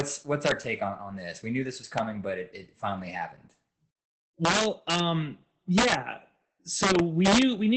What's what's our take on on this? We knew this was coming, but it, it finally happened. Well, um, yeah. So we knew we knew